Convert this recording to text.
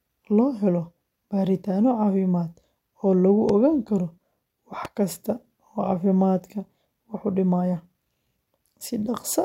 loo helo baaritaanno caafimaad oo lagu ogaan karo wax kasta oo caafimaadka wax u dhimaya, si dhaqso